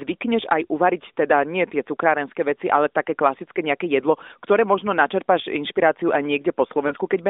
zvykneš aj uvariť teda nie tie cukrárenské veci, ale také klasické nejaké jedlo, ktoré možno načerpáš inšpiráciu aj niekde po Slovensku, keď